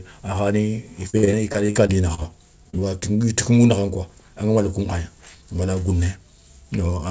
a khani i ka li nakha, yitou kiŋu nakha nkoi, aŋa wala koun khaya, angadaga gouné yo